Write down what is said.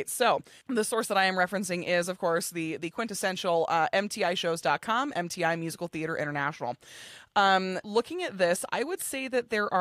So the source that I am referencing is, of course, the the quintessential uh, shows.com MTI Musical Theater International. Um, looking at this, I would say that there